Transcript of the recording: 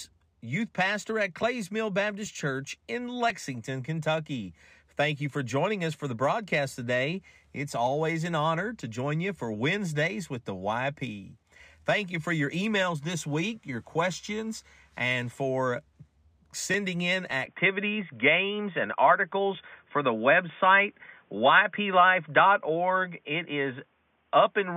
youth pastor at Clays Mill Baptist Church in Lexington, Kentucky. Thank you for joining us for the broadcast today. It's always an honor to join you for Wednesdays with the YP. Thank you for your emails this week, your questions, and for sending in activities, games, and articles for the website yplife.org. It is up and